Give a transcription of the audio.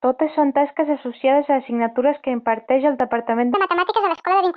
Totes són tasques associades a assignatures que imparteix el departament de Matemàtiques a l'escola de